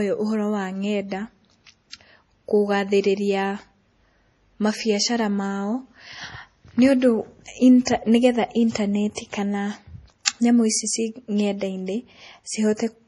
ũhoro wa ngenda, kũgathĩrĩria mabiacara mao, nĩũndũ intaneti nĩgetha intaneti kana nyamũ ici ciĩ ngenda-inĩ cihote